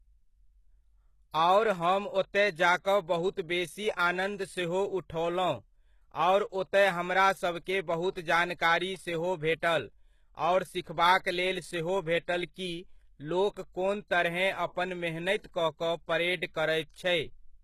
आर हम ओतय जा कऽ बहुत बेसी आनन्द सेहो उठओलहुँ आर ओतय हमरासभकेँ बहुत जानकारी सेहो भेटल आर सीखबाक लेल सेहो भेटल कि लोग कोन तरहेँ अपना मेहनत कऽ कऽ परेड करैत छै।